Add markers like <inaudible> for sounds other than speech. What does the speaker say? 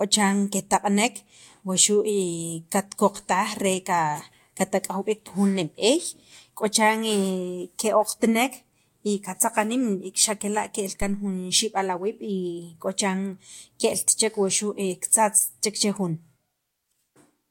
chan ketaq'nek wuxu' <hesitation> katkoqtaj re katak'aw b'iik pi jun nemb'eey k'o chan <hesitation> ke'oqtanek y katzaq aniim y xa' kela' ke'l kaan jun xib'al awiib' y k'o chiran ke'lt chek wuxu' kitzatzt chek che jun